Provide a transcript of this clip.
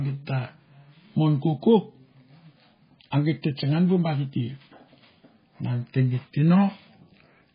geit ta mon kokok a geit te tsanga an bu ba titir. Malan ke geit ino